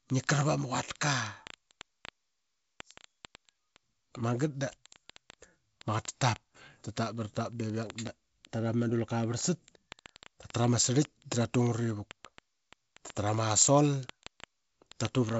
ngia krap ma quatka. Magat dama qaqet a tatap ama dulka ba ip parlsat da ra trama sirlik da ra tungat i muk, ama sol da ra tu ngat ivuk